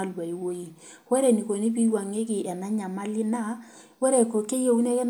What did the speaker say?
aiweji ,ore eneikoni pee eiwangieki ena nyamali naa keyieu ake